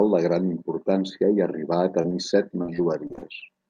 de gran importància i arribà a tenir set masoveries.